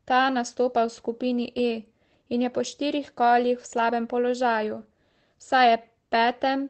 Ta nastopa v skupini E in je po štirih kolih v slabem položaju, saj je petem,